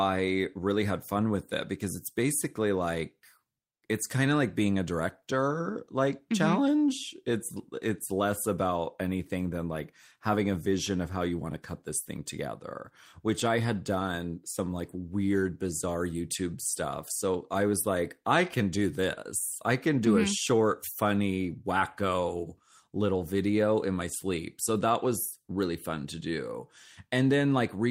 I really had fun with it because it's basically like it's kind of like being a director like mm-hmm. challenge it's it's less about anything than like having a vision of how you want to cut this thing together which i had done some like weird bizarre youtube stuff so i was like i can do this i can do mm-hmm. a short funny wacko little video in my sleep. So that was really fun to do. And then like